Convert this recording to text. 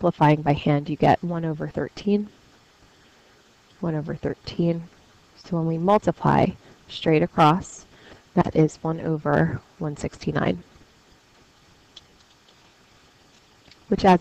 simplifying by hand, you get 1 over 13, 1 over 13. So when we multiply straight across, that is 1 over 169, which adds